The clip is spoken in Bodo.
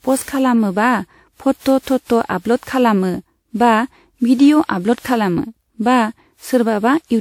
प'स्ट खालामो बा फट' थट' आपल'ड खालामो, बा भिडिय' आपल'ड खालामो, बा सोरबाबा